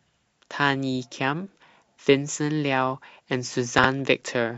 Tan Ean Kiam Vincent Leow and Suzann Victor